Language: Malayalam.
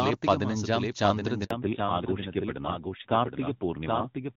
കാർത്തികമാസത്തിലെ പതിനഞ്ചാം ചാന്ദ്രദിനത്തിൽ ആഘോഷിക്കപ്പെടുന്ന കാർത്തികപൂർണ്ണിമ